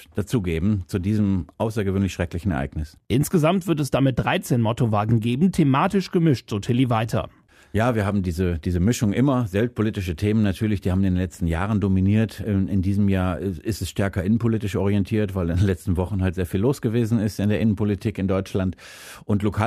dazugeben zu diesem außergewöhnlich schrecklichen Ereignis. Insgesamt wird es damit 13 Mottowagen geben, thematisch gemischt, so Tilly weiter. Ja, wir haben diese, diese Mischung immer. Weltpolitische Themen natürlich, die haben in den letzten Jahren dominiert. In, in diesem Jahr ist es stärker innenpolitisch orientiert, weil in den letzten Wochen halt sehr viel los gewesen ist in der Innenpolitik in Deutschland. Und